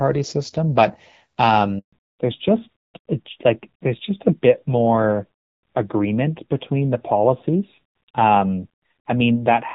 system, but um, there's just it's like there's just a bit more agreement between the policies. Um, I mean, that